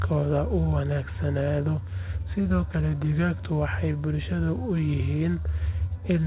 uu wanaagsanaado sidoo kale digaagga waxay bulshada u yihiin